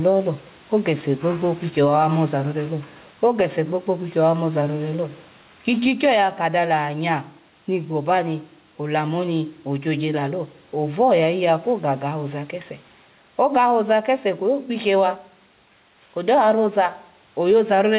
dadoleholo, gese gbogbo kukyawa omo zaroralo, gese gbogbo kukya wawa mozaroralo, ikikya nyya kadala anya ni gbo ba ni, ola muni wo gyogyalalo, ovu yayiya ko ga ga hoza kese. oga hoza kese kweyi okwikya wa odo wa roza, oyoza rora